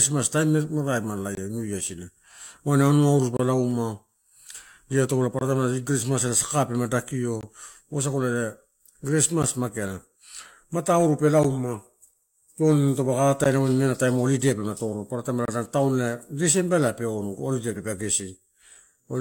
christmas taim amela pa ma laia new year isina. Waini anua auru dipa lauma, ia torola paparataim christmas aka pelama dakio wasagulele christmas mageala. Matau pe lauma too taupe ataina ain ela na taim holiday palana toru. Paparataim town december la pe holide pepie gesi,